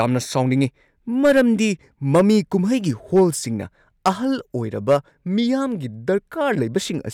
ꯌꯥꯝꯅ ꯁꯥꯎꯅꯤꯡꯉꯤ ꯃꯔꯝꯗꯤ ꯃꯃꯤ ꯀꯨꯝꯍꯩꯒꯤ ꯍꯣꯜꯁꯤꯡꯅ ꯑꯍꯜ ꯑꯣꯢꯔꯕ ꯃꯤꯌꯥꯝꯒꯤ ꯗꯔꯀꯥꯔ ꯂꯩꯕꯁꯤꯡ